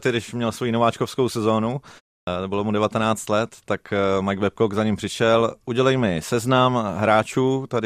když měl svou nováčkovskou sezónu, uh, bylo mu 19 let, tak uh, Mike Webcock za ním přišel. Udělej mi seznam hráčů tady